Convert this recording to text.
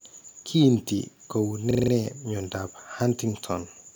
Kiinti ko uu ne mnyandoap Huntington?